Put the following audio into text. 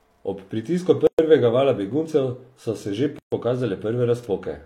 Ob pritisku prvega vala beguncev so se že pokazale prve razpoke.